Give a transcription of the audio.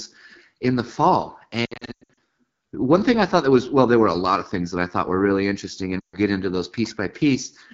in the fall. And one thing I thought that was, well, there were a lot of things that I thought were really interesting, and get into those piece by piece.